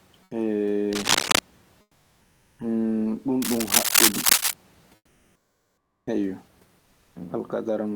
eywa hedde noon woni. Jooni ka ɗum haanat hawrude e